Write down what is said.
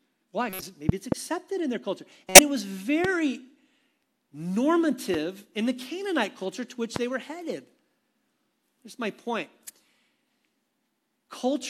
Why? Because maybe it's accepted in their culture." And it was very normative in the Canaanite culture to which they were headed. Here's my point culture